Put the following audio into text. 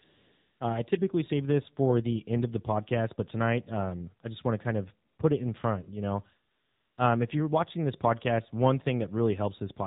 Uh, I typically save this for the end of the podcast, but tonight um, I just want to kind of put it in front. You know, um, if you're watching this podcast, one thing that really helps this